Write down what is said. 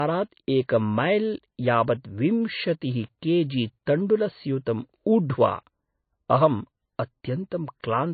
भण्डारात् एकं मैल् यावत् विंशतिः के जि तण्डुलस्यूतं ऊढ्वा अहम् अत्यन्तं क्लान्तः,